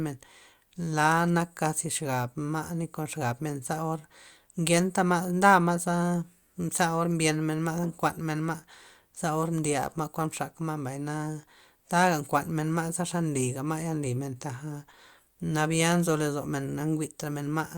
la na kasi nak xab ma' ni kon xamen za or ngenta ma' nda ma'za za or bienmen ma' za nkuan men ma', za or dyab ma' kuan mxak ma' mbay na' taga nkuan men za xa nliga ma'ya nliga men taga nabil nzo lozomen na njwi'tra men ma'